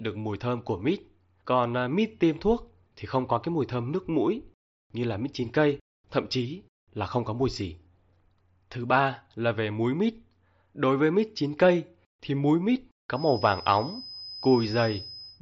được mùi thơm của mít. Còn à, mít tiêm thuốc thì không có cái mùi thơm nước mũi như là mít chín cây, thậm chí là không có mùi gì. Thứ ba là về muối mít. Đối với mít chín cây thì muối mít có màu vàng óng, cùi dày,